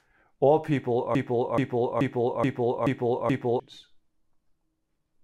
all people are accusations.